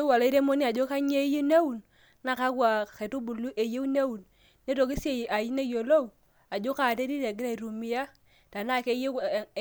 airemoni ajo kainyioo eiyieu neun, naa kakua kaitubu eyieu neun, neyiolou Ajo kaa terit egira aitumia, neyiolou tenaa keyieu